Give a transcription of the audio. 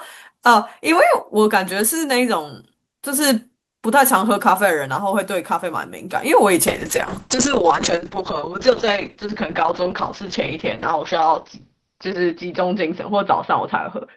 呃，因为我感觉是那种就是不太常喝咖啡的人，然后会对咖啡蛮敏感。因为我以前也是这样，就是我完全不喝，我只有在就是可能高中考试前一天，然后我需要集就是集中精神，或早上我才会喝，